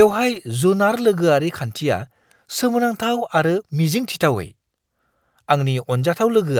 बेवहाय जुनार-लोगोआरि खान्थिया सोमोनांथाव आरो मिजिंथिथावै-आंनि अनजाथाव लोगोआ